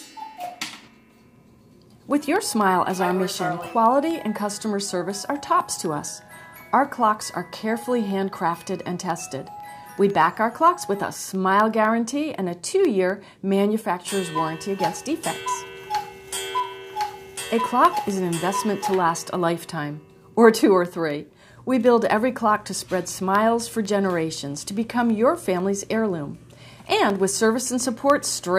With your smile as our mission, quality and customer service are tops to us. Our clocks are carefully handcrafted and tested. We back our clocks with a smile guarantee and a two-year manufacturer's warranty against defects. A clock is an investment to last a lifetime, or two or three. We build every clock to spread smiles for generations to become your family's heirloom. And with service and support straight